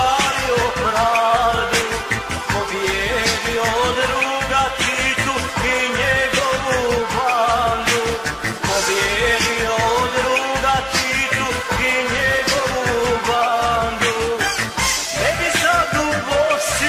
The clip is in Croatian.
ostvario pravdu pobjedio druga Titu i njegovu bandu pobjedio druga Titu i njegovu bandu ne bi sad u Bosni